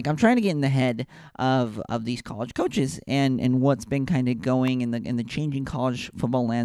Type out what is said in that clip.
i'm trying to get in the head of of these college coaches and and what's been kind of going in the in the changing college football